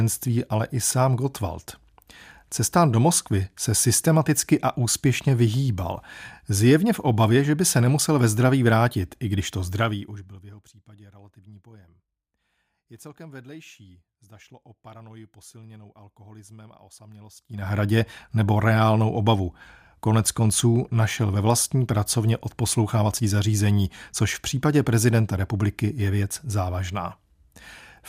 prezidentství ale i sám Gottwald. Cestám do Moskvy se systematicky a úspěšně vyhýbal, zjevně v obavě, že by se nemusel ve zdraví vrátit, i když to zdraví už byl v jeho případě relativní pojem. Je celkem vedlejší, zda šlo o paranoji posilněnou alkoholismem a osamělostí na hradě nebo reálnou obavu. Konec konců našel ve vlastní pracovně odposlouchávací zařízení, což v případě prezidenta republiky je věc závažná. V